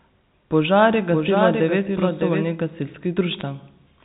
Požar je gasilo devet prostovoljnih gasilskih društev.